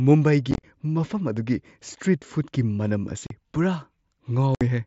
ꯃꯨꯝꯕꯥꯏꯒꯤ ꯃꯐꯝ ꯑꯗꯨꯒꯤ ꯁ꯭ꯇ꯭ꯔꯤꯠ ꯐꯨꯗꯀꯤ ꯃꯅꯝ ꯑꯁꯤ ꯄꯨꯔꯥ ꯉꯥꯎꯢ ꯍꯦ!